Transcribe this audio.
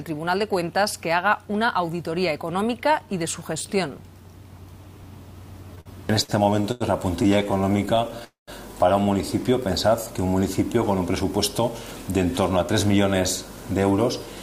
Tribunal de Cuentas que haga una auditoría económica y de su gestión. En este momento es la puntilla económica para un municipio. Pensad que un municipio con un presupuesto de en torno a 3 millones de euros